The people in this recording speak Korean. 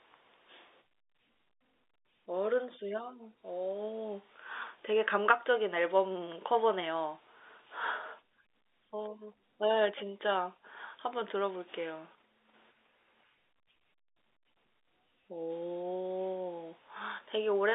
어른 수영? 오, 되게 감각적인 앨범 커버네요. 어, 네, 진짜. 한번 들어볼게요. 오, 되게